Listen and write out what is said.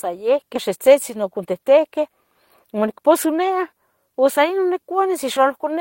sa ihqui, xibtzitzi ocontihquih uan nic pusonia, ua sa ino nicuni itch xalohconetzi